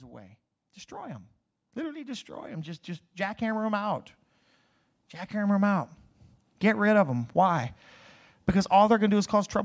way. Destroy them. Literally destroy them. Just, just jackhammer them out. Jackhammer them out. Get rid of them. Why? Because all they're going to do is cause trouble